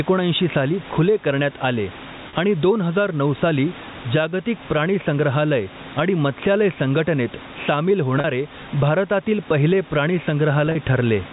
एकोणऐंशी साली खुले करण्यात आले आणि दोन हजार नऊ साली जागतिक प्राणीसंग्रहालय आणि मत्स्यालय संगटनेत सामील होणारे भारतातील पहिले प्राणीसंग्रहालय ठरले.